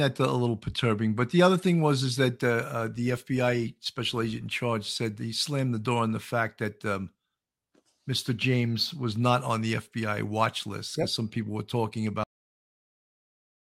that a little perturbing. But the other thing was is that uh, uh the FBI special agent in charge said he slammed the door on the fact that um, Mr. James was not on the FBI watch list. Yep. Some people were talking about